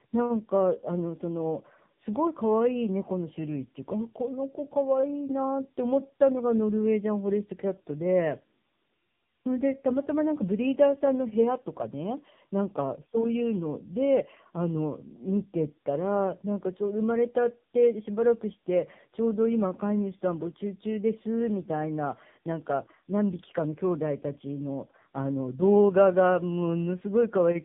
なんか、あの、その、すごい可愛い猫の種類っていうか、あ、この子可愛いなって思ったのがノルウェージャンフォレストキャットで、うん、で、たまたまなんかブリーダーさんの部屋とかね、なんかそういうので、あの、見てたら、なんかちょうど生まれたってしばらくして、ちょうど今飼い主さん募集中です、みたいな、なんか何匹かの兄弟たちの、あの、動画がものすごい可愛